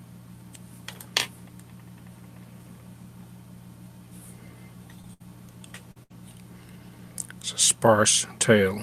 It's a sparse tail.